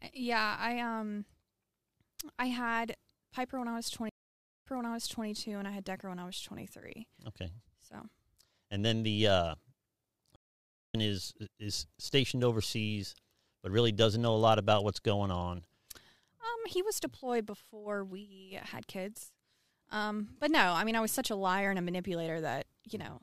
Uh, yeah, I um, I had Piper when I was 22, and I had Decker when I was 23. Okay. So. And then the uh, is is stationed overseas, but really doesn't know a lot about what's going on. Um, he was deployed before we had kids. Um, but no, I mean, I was such a liar and a manipulator that you know